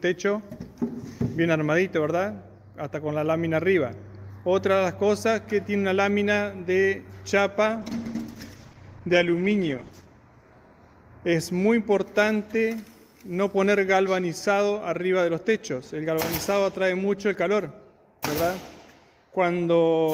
techo bien armadito, ¿verdad? Hasta con la lámina arriba. Otra de las cosas que tiene una lámina de chapa de aluminio. Es muy importante no poner galvanizado arriba de los techos. El galvanizado atrae mucho el calor, ¿verdad? Cuando